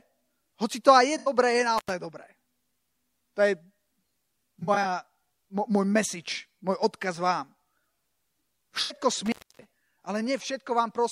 hoci to aj je dobré, je naozaj dobré. To je moja, môj message, môj odkaz vám. Všetko smiete, ale nie všetko vám